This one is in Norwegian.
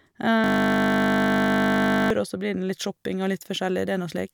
Kanskje og så blir det nå litt shopping og litt forskjellig, det er nå slik.